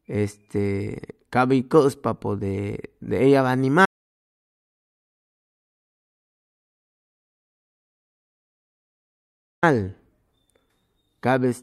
este cap hʉy cʉspapʉ de ellab animal animal cap